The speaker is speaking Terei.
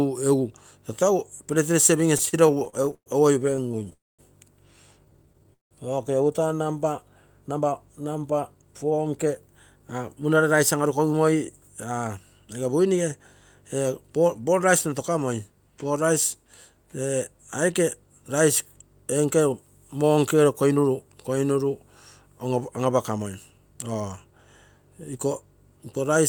egu egu, egu tata egu peretere sepim egu oipemgui, okay egu taa namba, namba, namba four noke aa munare rice an-arukogi moi aa ege buinige ee poll rice tontokamoi, poll rice tee aike moo nke gere nkoinuru, koinuru an-apakamoi or iko rice